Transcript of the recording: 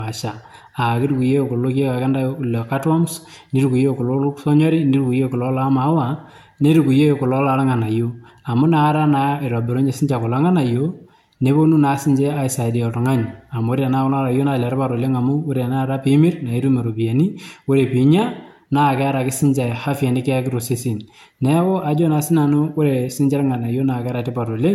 Aa kitukuyieki kulo keek ake ntae le catworms, nitukuyieki kulo lorkuto onyori, nitukuyieki kulo loo maua, nitukuyieki kulo lorng'anayio amu inakata naa itobirunye siinche kulo ng'anayio neponu naa siinche aisaidia oltung'ani amu ore naa kuna tokitin naa ile tipat oleng' amu ore tenakata piimir nae itum iropiani, ore piinya naake keeta afya nekiyaki to sesen. Neeku ajo naa sinanu ore siinche irng'anayio naake eeta tipat oleng'